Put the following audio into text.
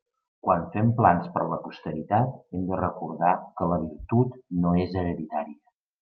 Quan fem plans per a la posteritat hem de recordar que la virtut no és hereditària.